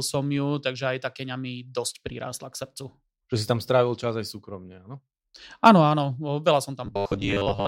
som ju, takže aj tá Kenia mi dosť prirásla k srdcu. Že si tam strávil čas aj súkromne, áno? Áno, áno, veľa som tam pochodil, hľadal